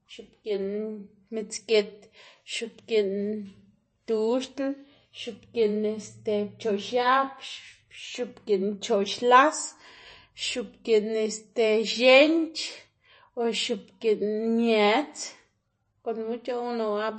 x̱ubgiꞌn midzgit, x̱ubgiꞌn tuxtl, x̱ubgiꞌn este pchoꞌx x̱ab, x̱ubgiꞌn choꞌx las, x̱ubgiꞌn este x̱enc̲h̲, o x̱ubgiꞌn miëdz gunu c̲h̲ownu a